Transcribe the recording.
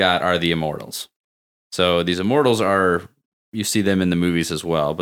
got are the immortals. So these immortals are, you see them in the movies as well, but